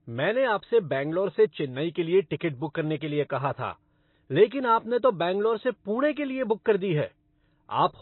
मैंने आपसे बैंगलोर से चेन्नई के लिए टिकट बुक करने के लिए कहा था, लेकिन आपने तो बैंगलोर से पुणे के लिए बुक कर दी है। आप